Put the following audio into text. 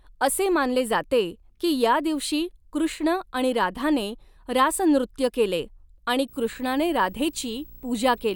असे मानले जाते की या दिवशी कृष्ण आणि राधाने रास नृत्य केले आणि कृष्णाने राधेची पूजा